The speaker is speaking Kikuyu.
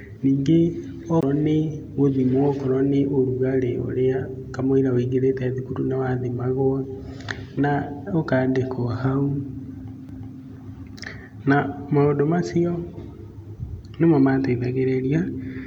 ningĩ akorwo nĩ gũthimwo ũrugarĩ ũrĩa kamũira wũingĩrĩte thukuru nĩ wa thimagwo na ũkandĩkwo hau, na maũndũ macio nĩmo mateithagĩrĩria